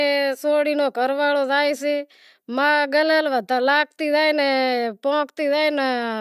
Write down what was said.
سوری رو گھر واڑو زائیسے